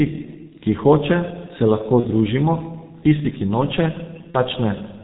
ki hoče, se lahko družimo, tisti, ki noče, pač ne.